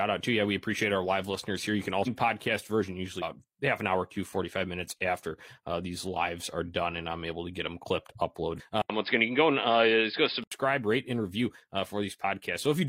out too. Yeah, we appreciate our live listeners here. You can also in podcast version. Usually about half an hour to forty five minutes after uh, these lives are done, and I'm able to get them clipped, uploaded, um, what's going to go and uh, is go subscribe, rate, and review uh, for these podcasts. So if you